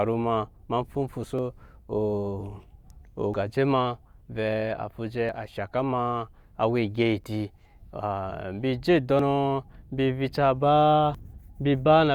evaru ma ma fu sese ogaje vɛɛ a fu je shaka ma awa egyɛp eti embi je edonɔ embi vica ba embi ba